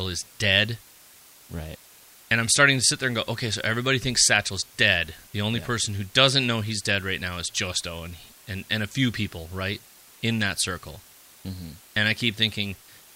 is dead. Right and I'm starting to sit there and go, okay, so everybody thinks Satchel's dead. The only yeah. person who doesn't know he's dead right now is Josto and and and a few people, right, in that circle. Mm-hmm. And I keep thinking,